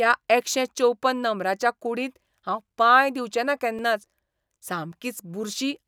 त्या एकशे चौपन नंबराच्या कूडींत हांव पांय दिवचेंना केन्नाच, सामकीच बुरशी